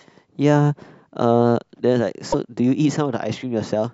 ya uh then was like so do you eat some of the ice cream yourself